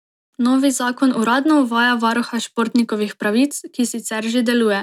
Novi zakon uradno uvaja varuha športnikovih pravic, ki sicer že deluje.